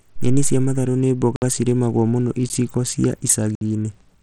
Nyeni cia matharũ nĩ mboga cirĩmagwo mũno icigo cia icagi-inĩ